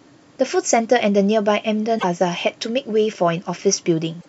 the food centre and the nearby Eminent Plaza had to make way for an office building